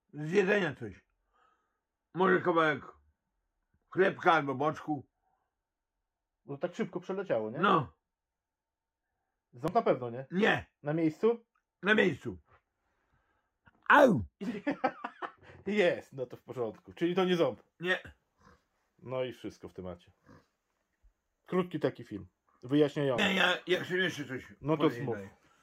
Z jedzenia coś. Może kawałek chlebka albo boczku. No tak szybko przeleciało, nie? No. Ząb na pewno, nie? Nie. Na miejscu? Na miejscu. Au! Jest, no to w porządku. Czyli to nie ząb. Nie. No i wszystko w temacie. Krótki taki film. Wyjaśniający. Nie, ja, ja się jeszcze coś No to mów.